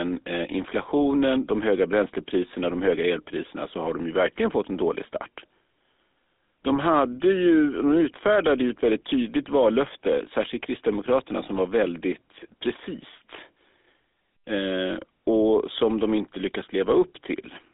eh, inflationen, de höga bränslepriserna, de höga elpriserna, så har de ju verkligen fått en dålig start. De, hade ju, de utfärdade ju ett väldigt tydligt vallöfte, särskilt Kristdemokraterna som var väldigt precis eh, och som de inte lyckas leva upp till.